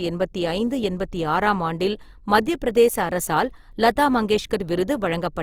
எண்பத்தி ஐந்து, எண்பத்தி ஆறாம் ஆண்டில் மத்தியப் பிரதேச அரசால் லதா மங்கேஷ்கர் விருது வழங்கப்பட்டது.